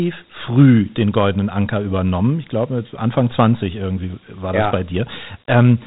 früh den goldenen Anker übernommen. Ich glaube, Anfang 20 irgendwie war das ja. bei dir. Ähm,